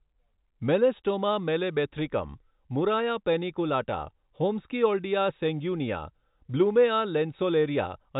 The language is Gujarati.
Melastoma malabathricum, Murraya paniculata, Holmskioldia sanguinea, Blumea lanceolaria